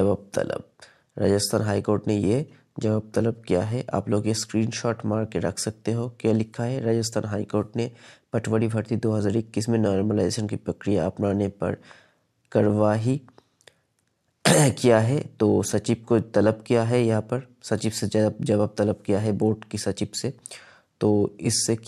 जवाब तलब राजस्थान हाईकोर्ट ने ये जवाब तलब किया है आप लोग ये स्क्रीनशॉट मार के रख सकते हो क्या लिखा है राजस्थान हाईकोर्ट ने पटवारी भर्ती 2021 में नॉर्मलाइजेशन की प्रक्रिया अपनाने पर करवाही किया है तो सचिव को तलब किया है यहाँ पर सचिव से जब जवाब तलब किया है बोर्ड की सचिव से तो इससे